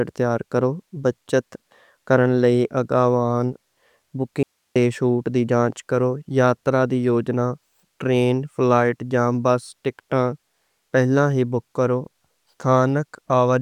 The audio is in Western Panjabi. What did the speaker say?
تیار کرو، بچت کرن لئی اگاؤں بُکنگ دی جانچ